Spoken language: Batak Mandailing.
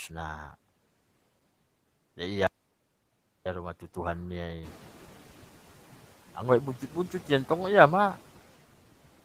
halusna. tai ia ia mai tuhan nia i nikku. anggo giot buccut-buccut ia tong ia ma,